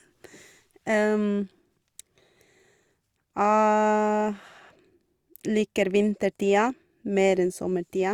Jeg liker vintertida mer enn sommertida.